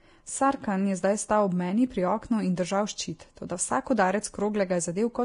Sarkan je zdaj stal ob meni pri oknu in držal ščit, toda vsak udarec krogle ga je zadel